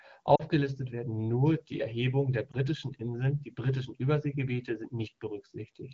Aufgelistet werden nur die Erhebungen der Britischen Inseln, die Britischen Überseegebiete sind nicht berücksichtigt.